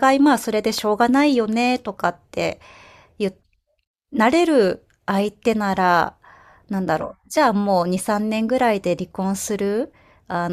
互いまあ、それでしょうがないよね、とかって言っなれる相手なら、なんだろう、じゃあもう2、3年ぐらいで離婚するあ